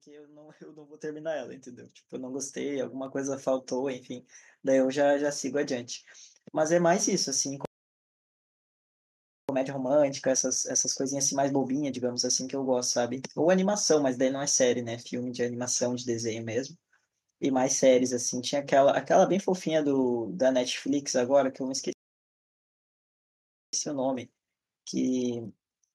eu não, eu não vou terminar ela, entendeu? Tipo, eu não gostei, alguma coisa faltou, enfim. Daí eu já, já sigo adiante. Mas é mais isso, assim, comédia romântica, essas, essas coisinhas assim mais bobinha, digamos assim, que eu gosto, sabe? Ou animação, mas daí não é série, né? Filme de animação, de desenho mesmo. E mais séries, assim. Tinha aquela, aquela bem fofinha do, da Netflix agora, que eu me esqueci o nome que